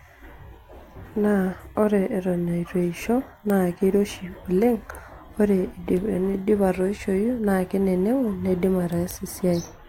naa ore atan nituesho na keiroshi olang na ore teneidim atoishoi na kenenengu neidim ataasa esiaai.